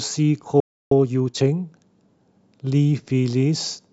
Lucy Koh Eu Cheng Li Phyllis